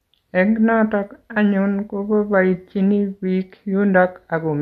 Eng" notok anyun kobaibaitchini piik yundok ako